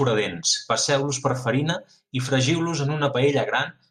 escuradents, passeu-los per farina i fregiu-los en una paella gran